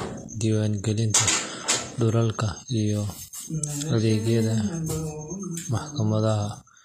diiwaangelinta dhulalka, iyo adeegyada maxkamadaha.